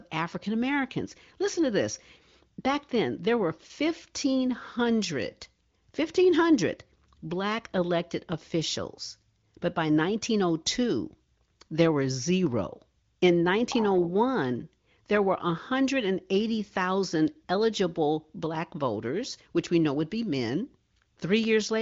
African Americans. Listen to this. Back then, there were 1,500, 1,500 black elected officials. But by 1902, there were zero. In 1901, there were 180,000 eligible black voters, which we know would be men. Three years